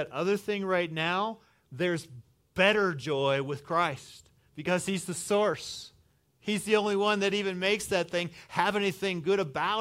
that other thing right now, there's better joy with Christ because He's the source. He's the only one that even makes that thing have anything good about